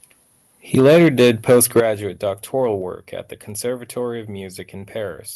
He later did post-graduate doctoral work at the Conservatory of Music in Paris.